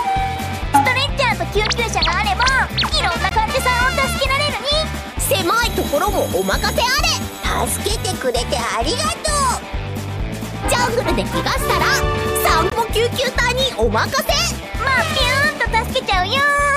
りがとうジャングルで怪我したら三雲救急隊にお任せまあピューンと助けちゃうよ